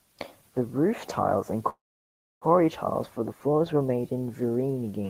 The roof tiles and quarry tiles for the floors were made in Vereeniging.